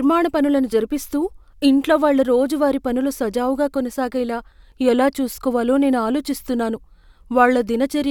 నిర్మాణ పనులను జరుపిస్తూ, ఇంట్లో వాళ్ళ రోజువారీ పనులు సజావుగా కొనసాగేలా ఎలా చూసుకోవాలో నేను ఆలోచిస్తున్నాను. వాళ్ళ దినచర్యకు